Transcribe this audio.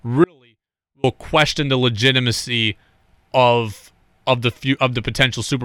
really will question the legitimacy of of the few, of the potential Super